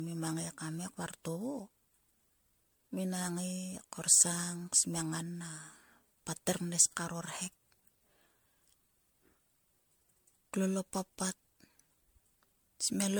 kamngai ksim korsang kngan a patternes karo rhek. klol o papat smia